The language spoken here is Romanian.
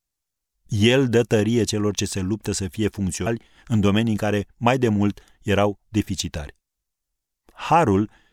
El dă tărie celor ce se luptă să fie funcționali în domenii în care mai de mult erau deficitari. Harul